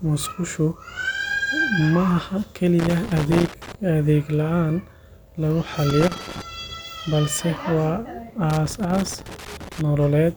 musqushu ma aha kaliya adeeg la'aan lagu xalliyo, balse waa aasaas nololeed